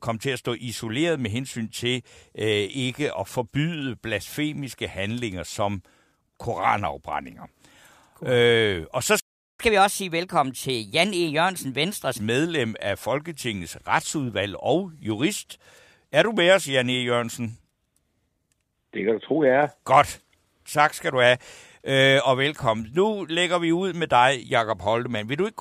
komme til at stå isoleret med hensyn til øh, ikke at forbyde blasfemiske handlinger som koranafbrændinger. Cool. Øh, og så skal vi også sige velkommen til Jan E. Jørgensen, Venstres medlem af Folketingets retsudvalg og jurist. Er du med os, Jan E. Jørgensen? Det kan du tro, jeg er. Godt. Tak skal du have øh, og velkommen. Nu lægger vi ud med dig, Jakob Holtemann. Vil du ikke